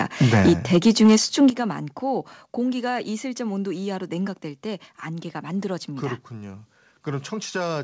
네. 이 대기 중에 수증기가 많고 공기가 이슬점 온도 이하로 냉각될 때 안개가 만들어집니다. 그렇군요. 그럼 청취자